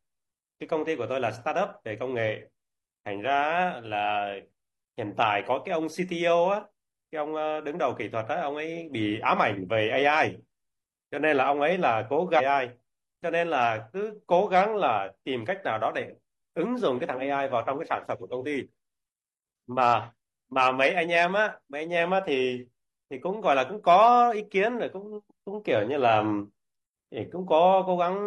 cái công ty của tôi là startup về công nghệ thành ra á, là hiện tại có cái ông CTO á cái ông ờ, đứng đầu kỹ thuật á ông ấy bị ám ảnh về AI cho nên là ông ấy là cố AI cho nên là cứ cố gắng là tìm cách nào đó để ứng dụng cái thằng AI vào trong cái sản phẩm của công ty mà mà mấy anh em á mấy anh em á thì thì cũng gọi là cũng có ý kiến rồi cũng cũng kiểu như là thì cũng có cố gắng